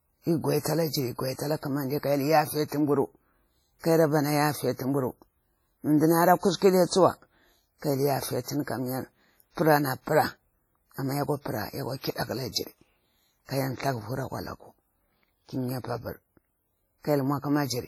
tik guditala giri tk guɗitala alah ƙumadi ka hyel yafiti nburu, kah yarabana yafitinburu. mah nɗah hara kuskuri tsuwa laah hyel yafitim kamir para na para, amah yakwa pare yakwa, kida akla jiri ka halthlaku vura akwa laku ki miya pabur, kah alde nmwa ƙumajiri.